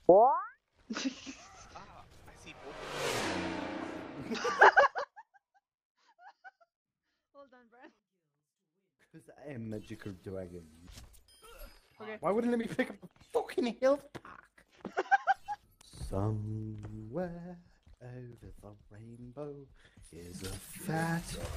What? ah, I see. Hold on, bro. Because I am magical dragon. Okay. Why wouldn't let me pick up a fucking health pack? Somewhere over the rainbow is a fat.